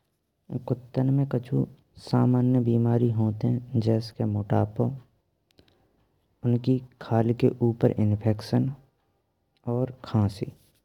कुत्तन में कछु सामान्यबि होतें, एसे के मोटापा, उनकी खाल के ऊपर इन्फेक्शन और खांसी।